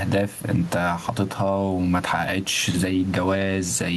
اهداف انت حاططها وما اتحققتش زي الجواز زي